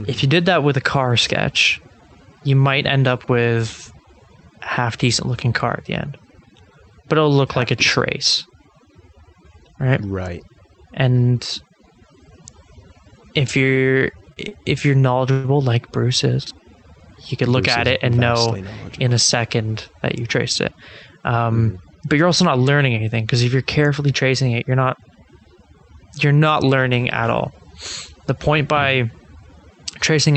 Mm-hmm. If you did that with a car sketch, you might end up with a half decent looking car at the end. But it'll look half like a trace. Right? Right. And if you're if you're knowledgeable like Bruce is, you could look Bruce at it and know in a second that you traced it. Um, mm. But you're also not learning anything because if you're carefully tracing it, you're not you're not learning at all. The point by tracing